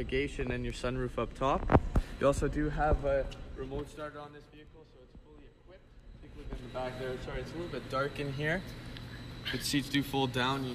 navigation and your sunroof up top. You also do have a remote starter on this vehicle, so it's fully equipped. Take a look in the back there. Sorry, it's a little bit dark in here. The seats do fold down, you